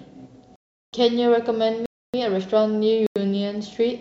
can you recommend me a restaurant near Union Street